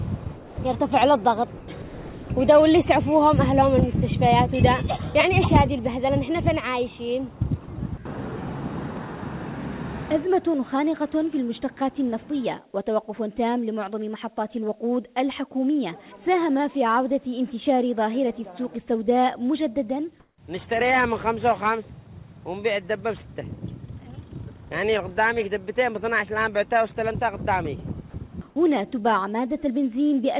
يرتفع له الضغط وده اللي يسعفوهم اهلهم المستشفيات وده يعني ايش هذه البهدله نحن فين عايشين أزمة خانقة في المشتقات النفطية وتوقف تام لمعظم محطات الوقود الحكومية ساهم في عودة انتشار ظاهرة السوق السوداء مجددا نشتريها من خمسة وخمس ونبيع الدبة بستة يعني قدامي دبتين ب 12 الآن بعتها واستلمتها قدامي هنا تباع مادة البنزين